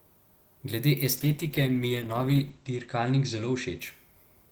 Glede estetike mi je novi dirkalnik zelo všeč.